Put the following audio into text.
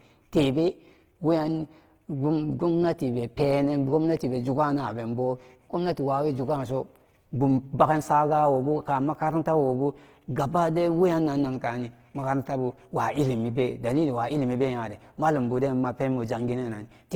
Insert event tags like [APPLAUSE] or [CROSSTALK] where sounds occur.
tebe weyan [HESITATION] gomnati be penen gomnati betug juganan benbo gomnati wawi jugaso bumbagan sagawo bu makarantawobu gaba daya weyannan nan kani makarantabu wa ilimibe dali liwa ilimibe yere malambuden mapenjan gininani